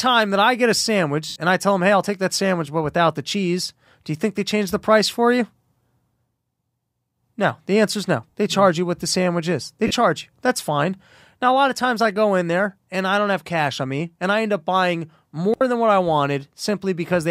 time that I get a sandwich and I tell them, "Hey, I'll take that sandwich, but without the cheese," do you think they change the price for you? No, the answer is no. They charge you what the sandwich is. They charge you. That's fine. Now, a lot of times I go in there and I don't have cash on me, and I end up buying more than what I wanted simply because they